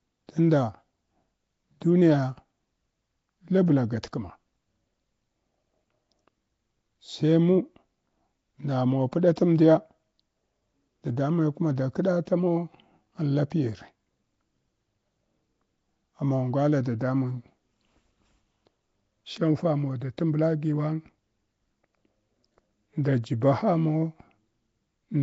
Tunda duniya labla gatkma saimu namawa pdatsmdiya dadamunge da kdatamawa an lapiye amawagala dadamunge shamfamawa da tamtha giwang nda jibahamawo